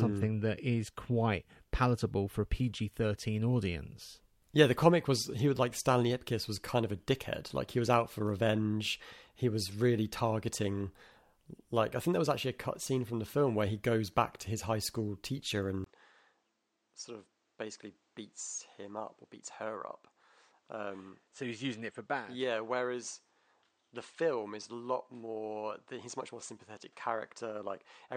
something that is quite palatable for a PG 13 audience. Yeah, the comic was he would like Stanley Ipkiss was kind of a dickhead. Like he was out for revenge. He was really targeting. Like I think there was actually a cut scene from the film where he goes back to his high school teacher and sort of basically beats him up or beats her up. Um, so he's using it for bad. Yeah. Whereas the film is a lot more he's much more sympathetic character like